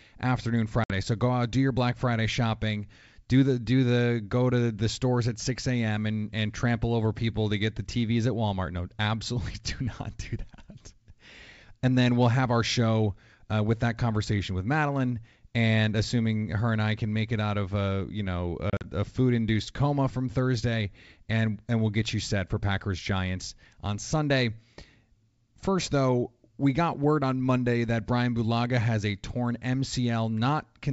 afternoon Friday. So go out, do your Black Friday shopping, do the do the go to the stores at 6 a.m. and and trample over people to get the TVs at Walmart. No, absolutely do not do that. And then we'll have our show uh, with that conversation with Madeline. And assuming her and I can make it out of a you know a, a food-induced coma from Thursday, and and we'll get you set for Packers Giants on Sunday. First, though, we got word on Monday that Bryan Bulaga has a torn MCL not